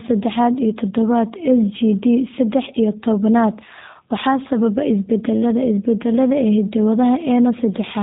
sedex iyo tobnaad (GSD sedex iyo tobnaad) waxa sababa isbeddellada (isbeddellada) ee hidda-wadaha ENO sedexaaad.